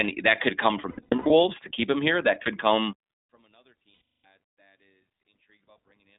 and that could come from the Timberwolves to keep him here. That could come from another team that that is intrigued about bringing in